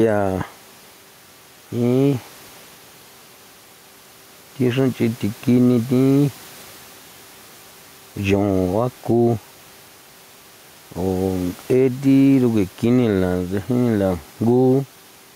Tekia ni thi xra nch'i thikin ni thi yon a ku o ng'e thi rugekin ni la ntsa jin ni la jngu,